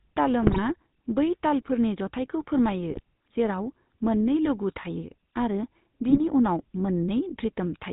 तालमआ बै तालफोरनि जथाइखौ फोरमायो, जेराव मोननै लघु थायो आरो बिनि उनाव मोननै धृतम थायो।